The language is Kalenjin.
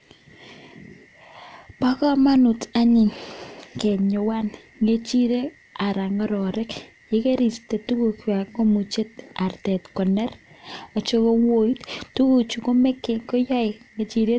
Bokomonut anyun kenyoan ng'echirek alan ng'ororek yekeriste tukukwak komuche artet koner ak kitio kowoit, tukuchu koyoe ngechiriet